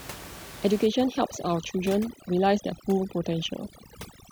education helps our children realise their full potential